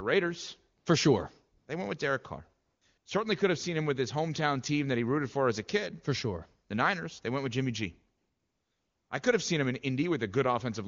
Raiders. For sure. They went with Derek Carr. Certainly could have seen him with his hometown team that he rooted for as a kid. For sure. The Niners, they went with Jimmy G. I could have seen him in Indy with a good offensive